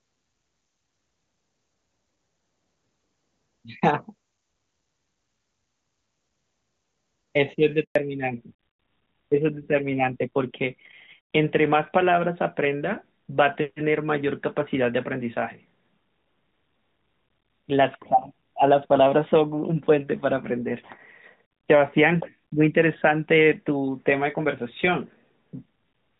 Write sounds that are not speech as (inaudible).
(laughs) Eso es determinante, eso es determinante porque Entre más palabras aprenda, va a tener mayor capacidad de aprendizaje. Las, a las palabras son un puente para aprender. Sebastián, muy interesante tu tema de conversación.